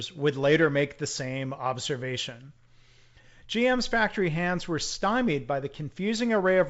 would later make the same observation. GM's factory hands were stymied by the confusing array of